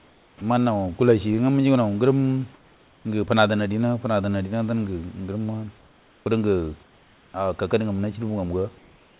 manno kulasin nge funadau adinna finadan adinna dange ngrimma ge anan ge kakkade ngamma yu munga